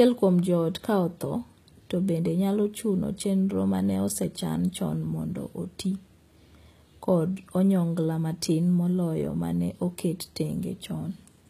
kuom joot ka othoo to bende nyalo chuno chenro mane osechan chon mondo oti kod onyongla matin moloyo mane oket tenge chon.